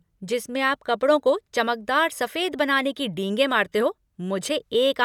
जिसमें आप कपड़ों को चमकदार सफ़ेद बनाने की डींगें मारते हो, मुझे एक